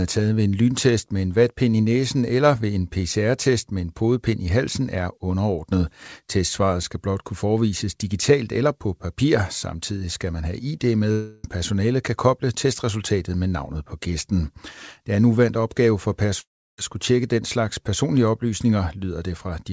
er taget ved en lyntest med en vatpind i næsen eller ved en PCR-test med en podepind i halsen er underordnet. Testsvaret skal blot kunne forvises digitalt eller på papir. Samtidig skal man have ID med, personalet kan koble testresultatet med navnet på gæsten. Det er en uvandt opgave for personalet at skulle tjekke den slags personlige oplysninger, lyder det fra